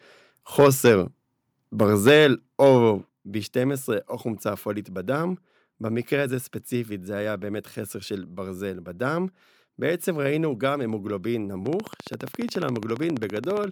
חוסר ברזל או B12 או חומצה פולית בדם. במקרה הזה ספציפית זה היה באמת חסר של ברזל בדם. בעצם ראינו גם המוגלובין נמוך, שהתפקיד של המוגלובין בגדול